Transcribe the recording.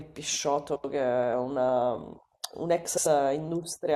il Pisciotto, che è una, un'ex industria